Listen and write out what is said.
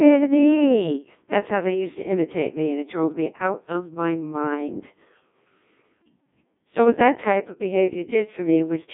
fair to me. That's how they used to imitate me, and it drove me out of my mind. So, what that type of behavior did for me was